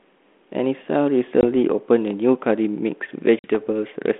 Anissa recently opened A New Curry Mixed Vegetables